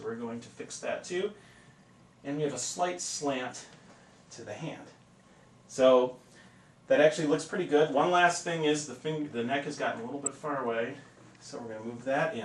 we're going to fix that too. And we have a slight slant to the hand. So that actually looks pretty good. One last thing is the, finger, the neck has gotten a little bit far away, so we're going to move that